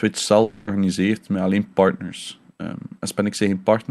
Twitch zelf organiseert met alleen partners. en span ik geen partner,